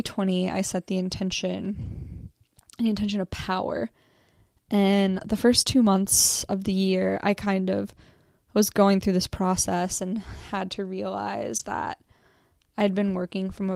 2020, I set the intention, the intention of power. And the first two months of the year, I kind of was going through this process and had to realize that I'd been working from a